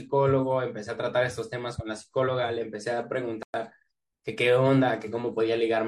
psicólogo, empecé a tratar estos temas con la psicóloga, le empecé a preguntar que qué onda, que cómo podía ligar